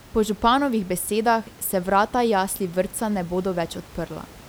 Po županovih besedah se vrata jasli vrtca ne bodo več odprla.